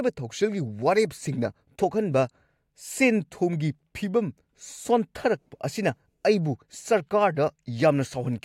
ꯊꯧꯁꯤꯜꯒꯤ ꯋꯥꯔꯦꯞꯁꯤꯡꯅ ꯊꯣꯛꯍꯟꯕ ꯁꯦꯟꯊꯨꯝꯒꯤ ꯐꯤꯕꯝ ꯁꯣꯟꯊꯔꯛꯄ ꯑꯁꯤꯅ ꯑꯩꯕꯨ ꯁꯔꯀꯥꯔꯗ ꯌꯥꯝꯅ ꯁꯥꯎꯍꯟꯈꯤ꯫